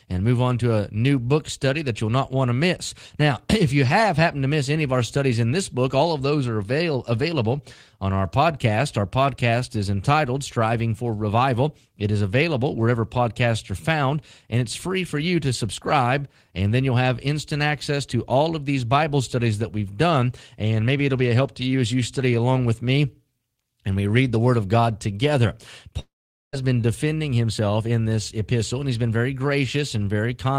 and move on to a new book study that you'll not want to miss. Now, if you have happened to miss any of our studies in this book, all of those are avail- available on our podcast. Our podcast is entitled Striving for Revival. It is available wherever podcasts are found, and it's free for you to subscribe. And then you'll have instant access to all of these Bible studies that we've done. And maybe it'll be a help to you as you study along with me and we read the Word of God together. been defending himself in this epistle, and he's been very gracious and very